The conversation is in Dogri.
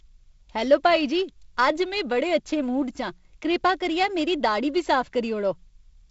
हैलो भाई जी। अज्ज में बड़े अच्छे मूड च आं। कृपा करियै मेरी दाड़ी बी साफ करी ओड़ो।